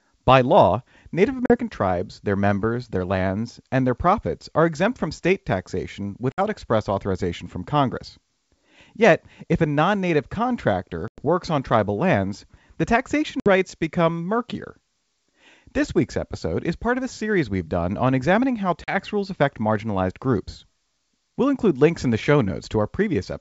By law, Native American tribes, their members, their lands, and their profits are exempt from state taxation without express authorization from Congress. Yet, if a non native contractor works on tribal lands, the taxation rights become murkier. This week's episode is part of a series we've done on examining how tax rules affect marginalized groups. We'll include links in the show notes to our previous